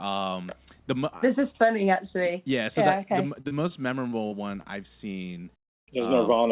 um the This is funny actually. Yeah, so yeah, that, okay. the the most memorable one I've seen there's Nirvana.